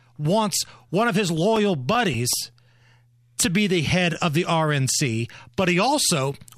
wants one of his loyal buddies to be the head of the RNC, but he also